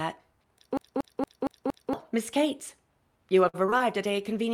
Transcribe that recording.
that. Well, Miss Cates, you have arrived at a convenient time.